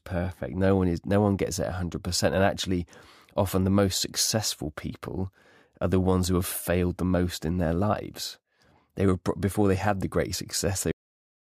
perfect. No one is. No one gets it hundred percent. And actually, often the most successful people are the ones who have failed the most in their lives. They were before they had the great success. They